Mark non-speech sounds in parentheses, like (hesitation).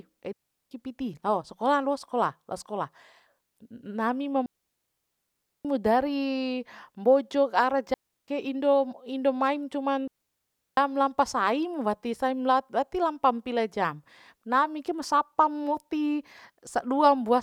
edep fiki piti lao skola lo skola laos skola nami ma mu dari mbojo ka ara jawa ke indom indom main cuman jam sampa sai mu wati sai mu watisaim laot wati lampam pila jam nami ke sapa moti sa (hesitation) dua mbua